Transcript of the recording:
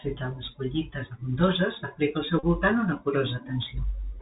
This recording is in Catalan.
de les collites abundoses, aplica al seu voltant una curosa atenció.